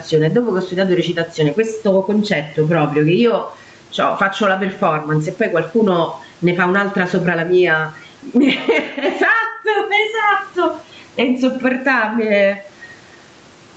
e dopo che ho studiato recitazione questo concetto proprio che io cioè, faccio la performance e poi qualcuno ne fa un'altra sopra la mia... Esatto, esatto! È insopportabile.